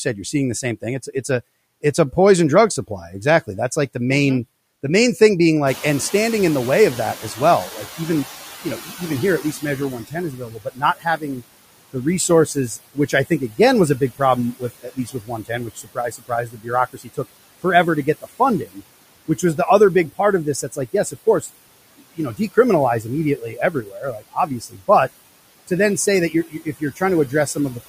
said, you're seeing the same thing. It's it's a it's a poison drug supply. Exactly. That's like the main. Mm-hmm the main thing being like, and standing in the way of that as well. Like even, you know, even here, at least measure 110 is available, but not having the resources, which I think again was a big problem with, at least with 110, which surprise, surprise, the bureaucracy took forever to get the funding, which was the other big uh-huh. part of this. That's like, yes, of course, you know, decriminalize immediately everywhere, like obviously, but to then say that you're, if you're trying to address some of the